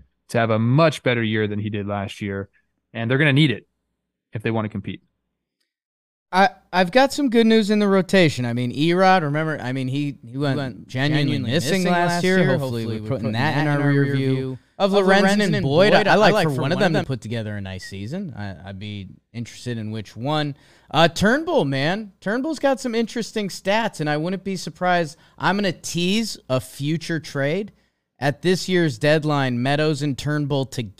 to have a much better year than he did last year, and they're going to need it if they want to compete. I I've got some good news in the rotation. I mean, E-Rod, remember? I mean, he he went genuinely missing last year. Hopefully, we're putting that in our rear view. Of Lorenzen and Boyd, I, I like for one of them to put together a nice season. I, would be interested in which one. Uh, Turnbull, man, Turnbull's got some interesting stats, and I wouldn't be surprised. I'm going to tease a future trade at this year's deadline. Meadows and Turnbull